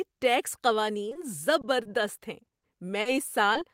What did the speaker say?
Tax قوانین زبردست ہیں! میں اس سال